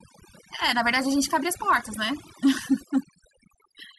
é, na verdade, a gente que abre as portas, né?